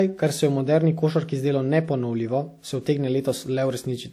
kar se je v moderni košarki zdelo neponovljivo, se utegne letos le uresničiti.